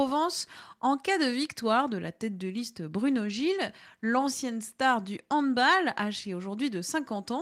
Provence. En cas de victoire de la tête de liste Bruno Gilles, l'ancienne star du handball, âgée aujourd'hui de 50 ans,